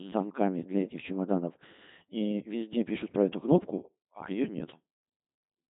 замками для этих чемоданов. И везде пишут про эту кнопку, а ее нет.